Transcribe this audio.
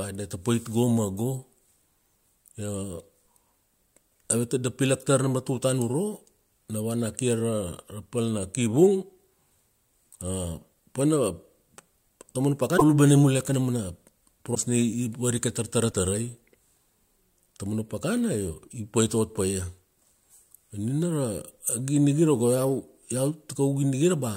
bea diata pait go ma go. dapilak tar nam ra tutana uro, navana ki aro ra palnakivung, taumana pakana valubane muleke kana mana promise i-ivarike tar-tara tarai, taumana pakana io ipait ot paia. Io nina ra ginigira go iau, iau takaugu ginigira bea